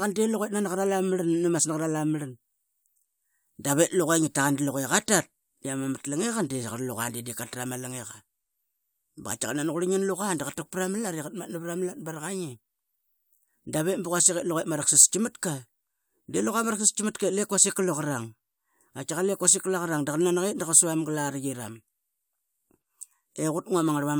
qa di luqa nani qa ral ama marlan nani masna qral ama marln. Da vep luqa ngia taqan da qa tat I ama mat langi qa di qarl luga di dip qa tra ma langiqa. Da qatkiaqarl nani qurlingi ingini luqa da qa taq pra ma lat I qatmatna barak a ngi. Da qarl nani qet da qa suom gla ari yairam I qut ngua ma ngarmamga